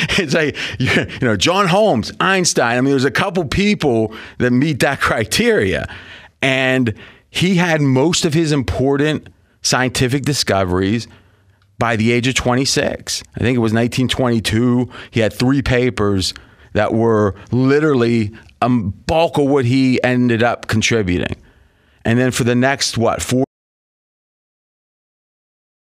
like, you know, John Holmes, Einstein. I mean, there's a couple people that meet that criteria. And he had most of his important scientific discoveries by the age of 26. I think it was 1922. He had three papers that were literally a bulk of what he ended up contributing. And then for the next, what, 40